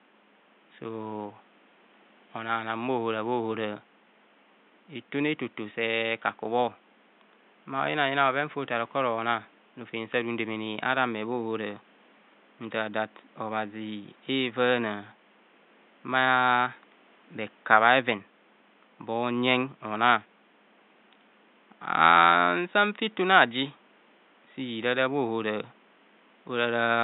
so onanan bhahora bhahora itune etoto se kaku bho ma oyina yina bhoven fotar okorona rofem sa rundemene ara me bhohora ntar dat obhazi evana ma bhaka bhe aven bo yen hona aa sanfa itune aji sirara bh ohora orara